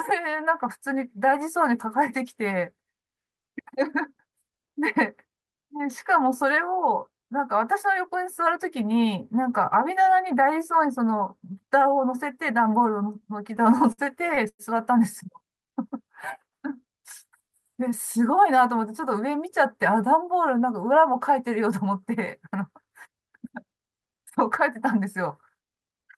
れ、なんか、普通に大事そうに抱えてきて、で、ねしかもそれを、なんか私の横に座るときに、なんか網棚にダイソーにその、蓋を乗せて、段ボールのの板を乗せて座ったんですよ。で、すごいなと思って、ちょっと上見ちゃって、あ、段ボールなんか裏も書いてるよと思って、あの、そう書いてたんですよ。